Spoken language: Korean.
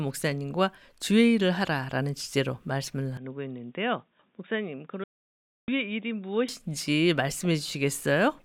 목사님과 주의 일을 하라라는 주제로 말씀을 나누고 있는데요. 목사님, 그러면 주의 일이 무엇인지 말씀해 주시겠어요?